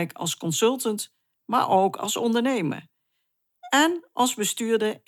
als consultant, maar ook als ondernemer en als bestuurder